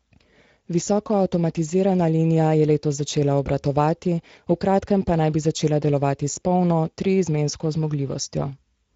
Visoko avtomatizirana linija je letos začela obratovati, v kratkem pa naj bi začela delovati s polno, triizmensko zmogljivostjo.